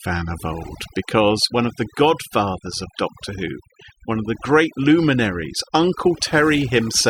fan of old, because one of the godfathers of Doctor Who, one of the great luminaries, Uncle Terry himself,